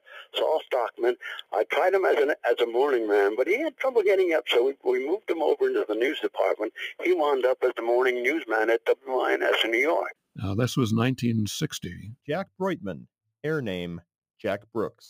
Saul Stockman. I tried him as, an, as a morning man, but he had trouble getting up, so we, we moved him over into the news department. He wound up as the morning newsman at WINS in New York. Now, this was 1960. Jack Broitman, air name Jack Brooks.